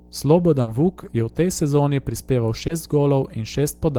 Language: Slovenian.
Slobodan Vuk je v tej sezoni prispeval šest golov in šest